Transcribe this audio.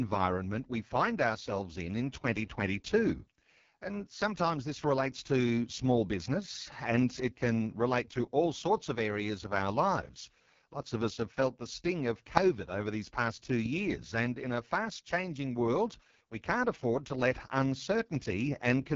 environment we find ourselves in in 2022. And sometimes this relates to small business and it can relate to all sorts of areas of our lives. Lots of us have felt the sting of COVID over these past two years, and in a fast changing world, we can't afford to let uncertainty and